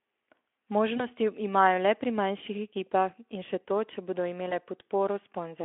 Možnosti imajo le pri manjših ekipah in še to, če bodo imele podporo sponzorjev.